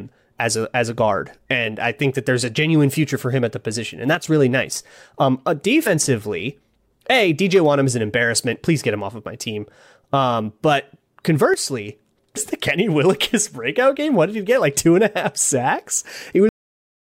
as a as a guard, and I think that there's a genuine future for him at the position, and that's really nice. Um, uh, defensively, a DJ Wonnum is an embarrassment. Please get him off of my team. Um, but conversely, this the Kenny Willekes breakout game? What did he get? Like two and a half sacks? He was